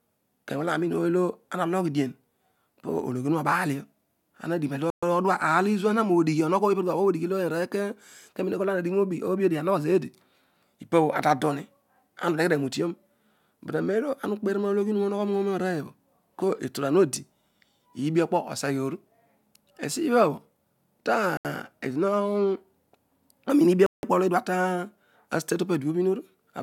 kenem kanem. anaanii ooy olo ana loyu dien po ologhi ohune obaal dio. kaar kaar oro izuen nolo ana tadighi ehogho ooy opo dikuabho ana odighidio ipabho anta duri ana odeghedi aroiition but anenolo ana iikpera ologhi oruna iinogho ko etula odi iibiokpo obeghe oru, esibhabho iibrokpo redua to state opo dikua obho ta